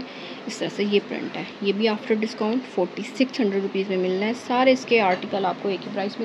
इस तरह से ये प्रिंट है ये भी after discount forty six hundred rupees में मिलना है सारे इसके आर्टिकल आपको एक ही प्राइस में